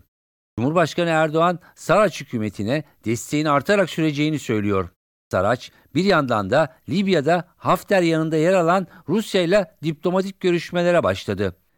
Cumhurbaşkanı Erdoğan Saraç hükümetine desteğini artarak süreceğini söylüyor. Saraç bir yandan da Libya'da Hafter yanında yer alan Rusya ile diplomatik görüşmelere başladı.